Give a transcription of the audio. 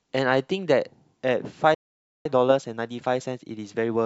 and I think that at five dollars and ninety five cents it is very worth